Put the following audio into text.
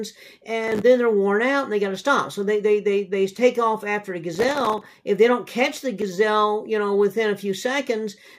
And then they're worn out and they got to stop. So they, they, they, they take off after a gazelle. If they don't catch the gazelle, you know, within a few seconds,